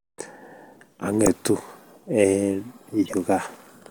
Angetu eng yuu gaa